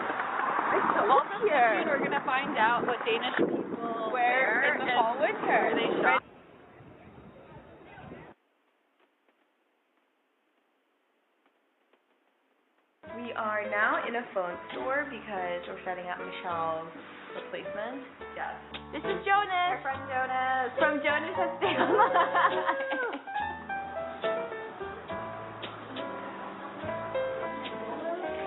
it's it's so while this here. is we're gonna find out what Danish people wear, in the fall winter. Where they shop. We are now in a phone store because we're setting up Michelle's replacement. Yes. This is Jonas. Our friend Jonas. From Jonas Estela.